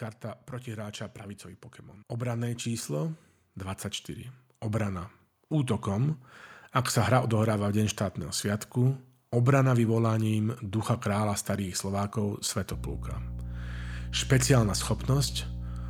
karta protihráča pravicový Pokémon. Obranné číslo 24. Obrana. Útokom, ak sa hra odohráva v deň štátneho sviatku, obrana vyvolaním ducha kráľa starých Slovákov Svetoplúka. Špeciálna schopnosť